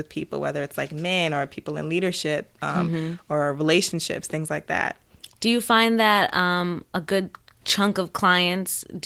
with people whether it's like men or people in leadership um, mm-hmm. or relationships things like that do you find that um, a good chunk of clients do